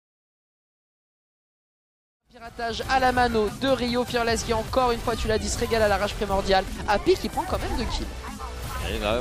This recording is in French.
qui va mute. 4 héros plus un piratage à la mano de Rio Fearless qui encore une fois tu l'as dit se régale à la rage primordiale. Happy qui prend quand même deux kills. Et eh, là